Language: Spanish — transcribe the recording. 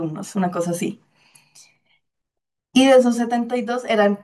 alumnos, una cosa así. Y de esos 72 era en